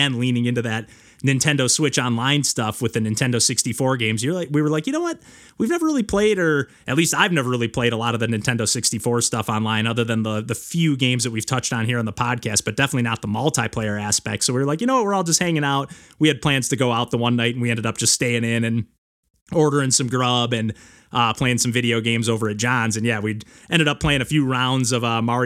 again, leaning into that Nintendo Switch online stuff with the Nintendo 64 games, you're like we were like, you know what? We've never really played or at least I've never really played a lot of the Nintendo 64 stuff online other than the the few games that we've touched on here on the podcast, but definitely not the multiplayer aspect. So we were like, you know what, we're all just hanging out. We had plans to go out the one night and we ended up just staying in and ordering some grub and uh, playing some video games over at John's. And yeah, we ended up playing a few rounds of uh, Mario